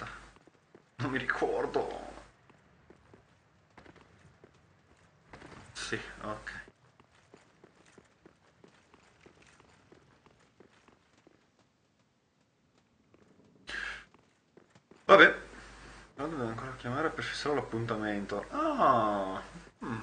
Non mi ricordo. Sì, ok. Vabbè. Però dobbiamo ancora chiamare per fissare l'appuntamento. Ah. Hmm.